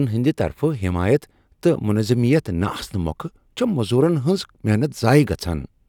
ہنٛد طرفہٕ حٮ۪مایت تہٕ مُنظمیت نہٕ آسنہٕ موكھہٕ چھےٚ موٚزوٗرن ہنٛز محنت ضایع گژھان۔